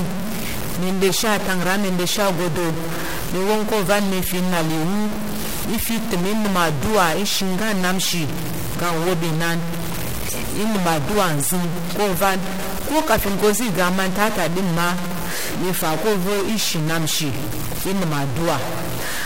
mi da̱mshi atak ra mi da̱mshi agodo mi wong ko ovan mi fa nal iwu, ifa təm i nəm aduwa ishí oga nnap nshi ga nwop inan, i nəm aduwa nzəng ká̱ ovan ko kafin kang oza̱ i ga amanta ta din ma mi fa ko ova̱ i shi nnap nshii nəm aduwa